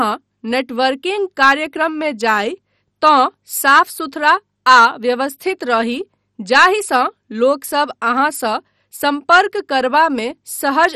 अहाँ नेटवर्किंग कार्यक्रममे जाइ तँ साफ सुथरा आ व्यवस्थित रही जाहिसँ लोक सभ अहाँसँ सम्पर्क करबामे सहज